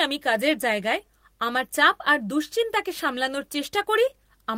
আমি কাজের জায়গায় আমার চাপ আর দুশ্চিন্তাকে সামলানোর চেষ্টা করি